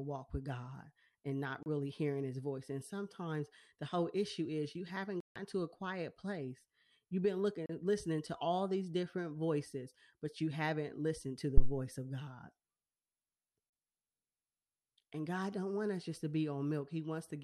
walk with god and not really hearing his voice and sometimes the whole issue is you haven't gotten to a quiet place You've been looking, listening to all these different voices, but you haven't listened to the voice of God. And God don't want us just to be on milk. He wants to